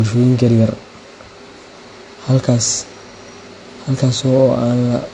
bulshooyinka yaryar halkaasoo aan